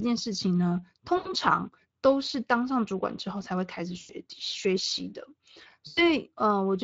件事情呢，通常都是当上主管之后才会开始学学习的。所以，呃，我觉